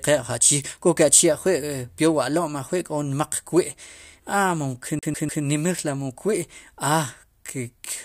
qe wu uj achii k'o ke achii ajwi' peor wu alom ajwi' k'o nmaq kwi' a mom knimrik la om kwi' a kloq'